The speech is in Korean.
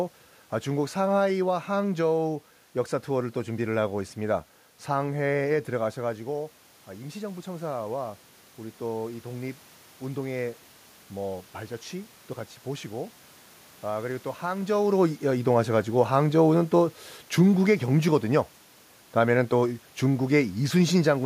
아, 중국 상하이와 항저우 역사 투어를 또 준비를 하고 있습니다. 상해에 들어가셔가지고 아, 임시정부 청사와 우리 또 이 독립 운동의 뭐 발자취도 같이 보시고 아, 그리고 또 항저우로 어, 이동하셔가지고 항저우는 또 중국의 경주거든요. 가면은 또 중국의 이순신